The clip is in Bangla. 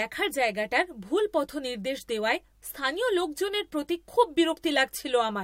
দেখার জায়গাটার ভুল পথনির্দেশ দেওয়ায় স্থানীয় লোকজনের প্রতি খুব বিরক্তি লাগছিল আমার।